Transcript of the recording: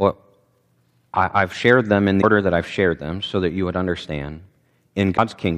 well, I've shared them in the order that I've shared them so that you would understand. In God's kingdom,